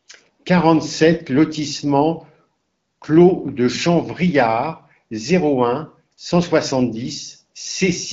quarante-sept lotissement Clos de Champ-Vrillard, zéro un, cent soixante-dix Cessy